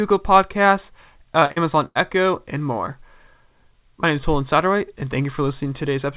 Google Podcasts, uh, Amazon Echo, and more. My name is Holden Satterwhite, and thank you for listening to today's